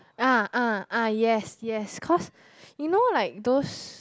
ah ah ah yes yes cause you know like those